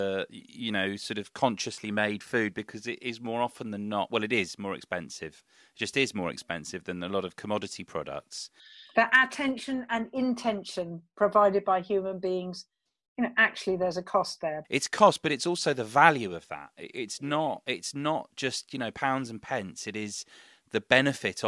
the you know sort of consciously made food because it is more often than not well it is more expensive it just is more expensive than a lot of commodity products the attention and intention provided by human beings you know actually there's a cost there it's cost but it's also the value of that it's not it's not just you know pounds and pence it is the benefit